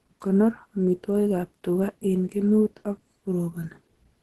Konor amitwokikab tuga eng kemeut ak koroboni